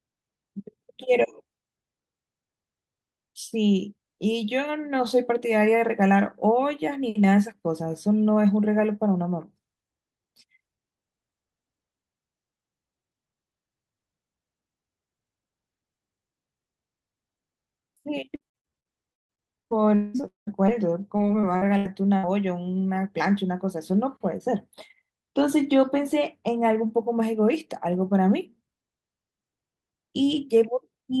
Quiero, sí. Y yo no soy partidaria de regalar ollas ni nada de esas cosas. Eso no es un regalo para una mamá. Sí, por eso, tal cual. Entonces, ¿cómo me va a regalar tú una olla, una plancha, una cosa? Eso no puede ser. Entonces, yo pensé en algo un poco más egoísta, algo para mí. Y llevo